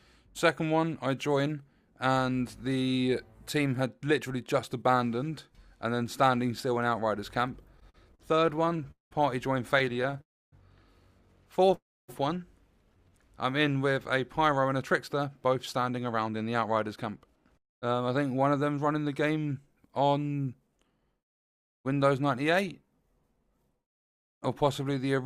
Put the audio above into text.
Second one, I join, and the team had literally just abandoned, and then standing still in Outriders camp. Third one, party join failure. Fourth one, I'm in with a Pyro and a Trickster, both standing around in the Outriders camp. Um, I think one of them's running the game on Windows 98, or possibly the